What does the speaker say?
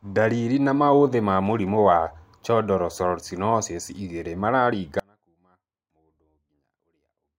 Ndariri na maũthĩ ma mũrimũ wa Chondrocalcinosis 2 maringanaga